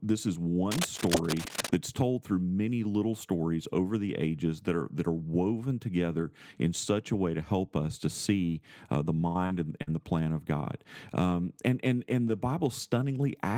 this is one story that's told through many little stories over the ages that are that are woven together in such a way to help us to see uh, the mind and, and, the plan of God. Um, and and and the Bible's stunningly